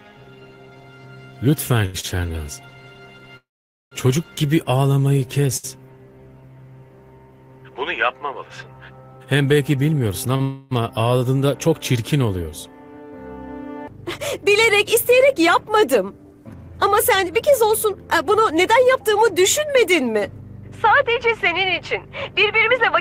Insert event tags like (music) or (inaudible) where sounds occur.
Lütfen Şernaz. Çocuk gibi ağlamayı kes. Bunu yapmamalısın. Hem belki bilmiyorsun ama ağladığında çok çirkin oluyorsun. (laughs) Bilerek, isteyerek yapmadım. Ama sen bir kez olsun e, bunu neden yaptığımı düşünmedin mi? Sadece senin için. Birbirimizle